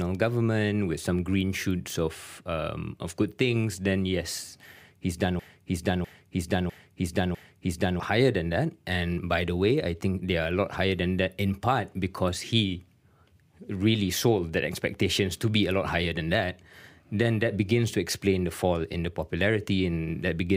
government with some green shoots of um, of good things, then yes, he's done higher than that, and by the way, I think they are a lot higher than that in part because he really sold that expectations to be a lot higher than that, then that begins to explain the fall in the popularity and that begins